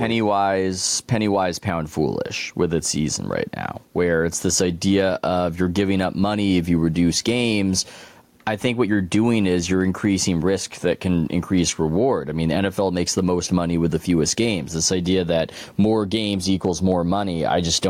pennywise, pennywise pound foolish with its season right now, where it's this idea of you're giving up money if you reduce games. I think what you're doing is you're increasing risk that can increase reward. I mean, NFL makes the most money with the fewest games. This idea that more games equals more money, I just